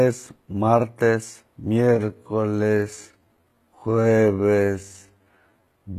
martes, miercoles, jueves,